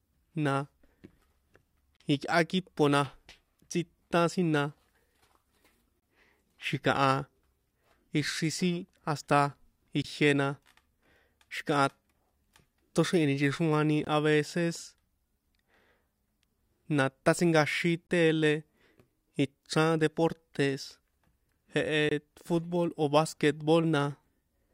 na iyꞌá equipo na tsítan sin na xi̱kaha ixri sin hasta ijiena xikaha tóxrihini nchexroani a veces na tátsinkaxin tele ichrán deportes jehe futbol o̱ basket bol na